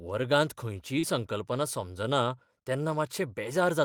वर्गांत खंयचीय संकल्पना समजना तेन्ना मातशें बेजार